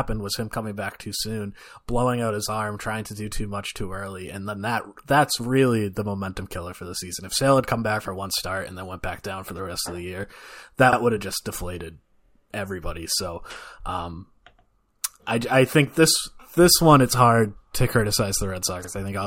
happened was him coming back too soon, blowing out his arm, trying to do too much too early, and then that that's really the momentum killer for the season. If Sale had come back for one start and then went back down for the rest of the year, that would have just deflated everybody. So, um, I, I think this this one it's hard to criticize the Red Sox. I think